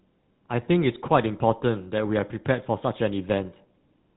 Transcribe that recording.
I think it's quite important that we are prepared for such an event